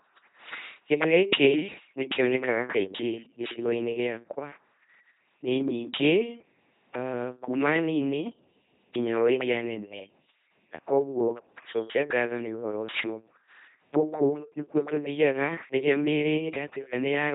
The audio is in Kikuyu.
Kĩndũ gĩkĩ, nĩ kĩonekaga kaingĩ gĩcigo-inĩ gĩakwa. Nĩ nyingĩ, aah kuuma nini, nginya o irĩa nene. Na koguo, ngacokia ngatho nĩ ũhoro ũcio. Gũkũ nĩ kuo tũthiaga, rĩrĩa mĩĩrĩ yatuĩka nĩ